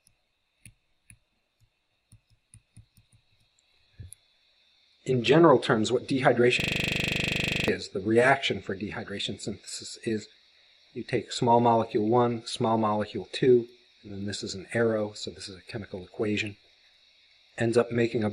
in general terms, what dehydration is, the reaction for dehydration synthesis is you take small molecule 1, small molecule 2, and then this is an arrow, so this is a chemical equation, ends up making a